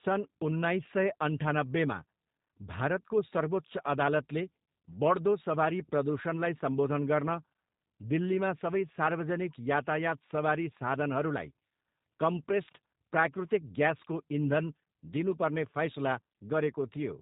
सन् उन्नाइस सय अन्ठानब्बेमा, भारतको सर्वोच्च अदालतले बढ्दो सवारी प्रदूषणलाई सम्बोधन गर्न दिल्लीमा सबै सार्वजनिक यातायात सवारी साधनहरूलाई कम्प्रेस्ड प्राकृतिक ग्यासको इन्धन दिनु पर्ने फैसला गरेको थियो।